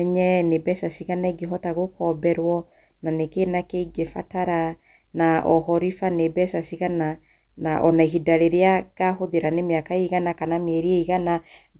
menye nĩ mbeca cigana ingĩhota gũkomberwo, na nĩkĩĩ na kĩĩ ingĩbatara na oho rĩba nĩ mbeca cigana, na ona ihinda rĩrĩa ngahũthĩra nĩ mĩaka ĩigana kana mĩeri ĩigana